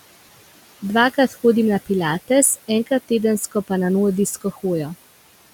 Dvakrat hodim na pilates, enkrat tedensko pa na nordijsko hojo.